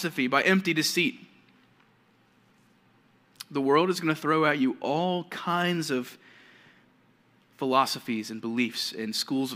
by empty deceit. The world is going to throw at you all kinds of philosophies and beliefs and schools of